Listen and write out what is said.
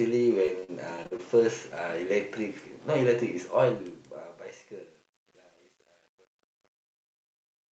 eventually when uh the first uh electric not electric is oil uh bicycle lah is uh considered consider is a engine